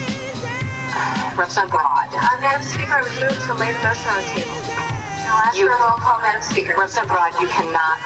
Representative Rod. Uh, Madam Speaker, I would move to lay the motion on the table ask you, for a speaker. abroad, you cannot